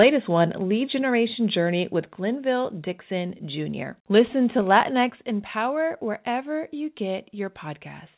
latest one Lead Generation Journey with Glenville Dixon Jr. Listen to Latinx in Power wherever you get your podcasts.